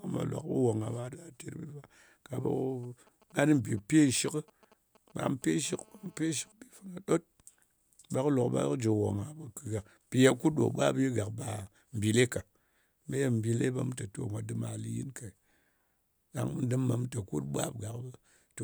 Kɨ lòk kɨ wòng gha ɓa da ter bi fa. Ka ɓe nga kɨ mbì pe nshɨkɨ, ɓa pe shɨk, pe shɨ bi fana ɗot, ɓe kɨ lok ɓe kɨ jɨ̀ wòng gha, ɓe kɨt gha. Mpì ye kut ɗo ɓwapi gàk, ba mbìle ka. Me ye mbìle ɓe mu lɨ te mwa dɨm a lutin kē. Ɗang mu dɨm te kut ɓwap gak, to